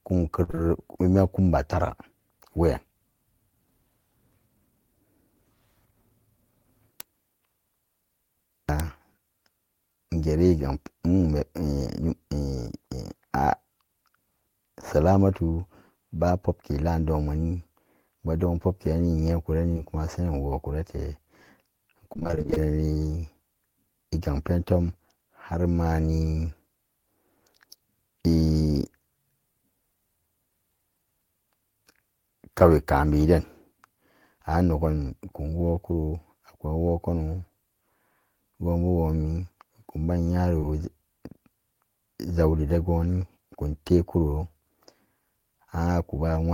koni kereke inmen kumba tara, a in gera inwa ome in in a salamatu ba pukke lam duman badon pukkenikon avekoro kon saran wokota kumari ger eni iganpentom mani i kauve kan be den annokn nkon wokano gonmuma wommi konban nyaro zaudi de goni ikon tekoro ankoba